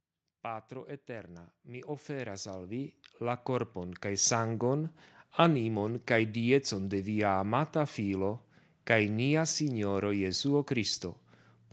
Patro eterna, mi offeras al vi la corpon cae sangon, animon cae diezon de via amata filo, cae nia Signoro Iesuo Christo,